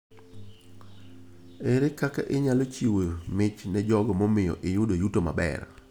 Ere kaka inyalo chiwo mich ne jogo mamiyo iyudo yuto maber?